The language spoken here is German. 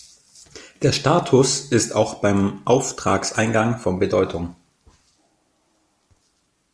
Der Status ist auch beim Auftragseingang von Bedeutung.